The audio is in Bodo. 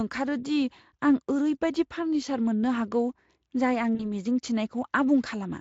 ओंखारो दि आं ओरैबादि फार्निचार मोननो हागौ, जाय आंनि मिजिं थिनायखौ आबुं खालामा।